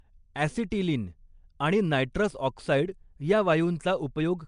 acetylene आणि nitrous oxide या वायूंचा उपयोग